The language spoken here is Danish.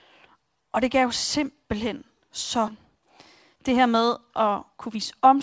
Og det gav jo simpelthen så Det her med at kunne vise